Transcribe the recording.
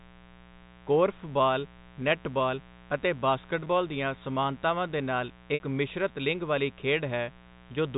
korfball, netball ਅਤੇ basketball ਦੀਆਂ ਸਮਾਨਤਾਵਾਂ ਦੇ ਨਾਲ ਇੱਕ ਮਿਸ਼ਰਤ ਲਿੰਗ ਵਾਲੀ ਖੇਡ ਹੈ, ਜੋ